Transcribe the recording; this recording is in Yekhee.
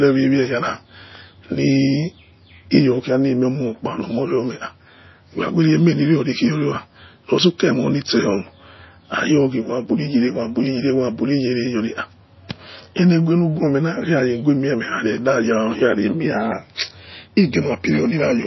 ra iyokha ire miomo okpa wegheri emena oyemekhe aghuemon itse aighusu yere ghua buyere ileghue lughuemie mena iyare layo, igbe mapi ere ire